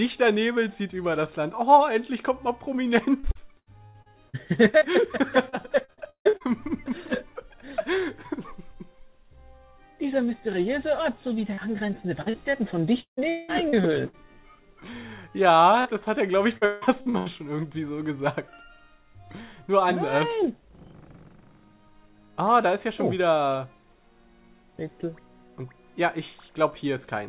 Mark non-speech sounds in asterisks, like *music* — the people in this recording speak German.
Dichter Nebel zieht über das Land. Oh, endlich kommt mal Prominenz. *laughs* Dieser mysteriöse Ort sowie der angrenzende Wald werden von dichten Nebel eingehüllt. *laughs* Ja, das hat er, glaube ich, beim ersten Mal schon irgendwie so gesagt. Nur anders. Ah, oh, da ist ja schon oh. wieder... Rätsel. Und, ja, ich glaube, hier ist keins.